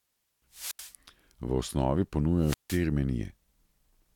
V osnovi ponujajo štiri menije.